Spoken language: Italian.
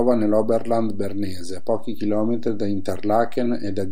nell’Oberland Bernese a pochi chilometri da Interlaken e da